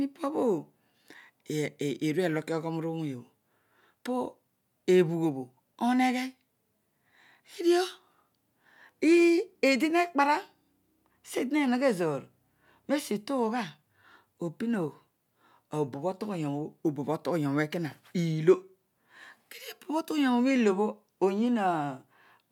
mika bho eru elokioghoop ruisony obho to ebughobho ohoghe kedio ii edi he kparan seedi we hogho ezoer roesi itukgha opmogh obobho otughumu obho obobho tughu yom obu ekona iilo ohyi